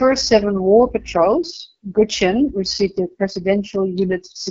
first seven war patrols "Gudgeon" received the Presidential Unit